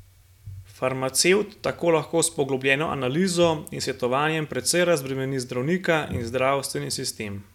Farmacevt tako lahko s poglobljeno analizo in svetovanjem precej razbremeni zdravnika in zdravstveni sistem.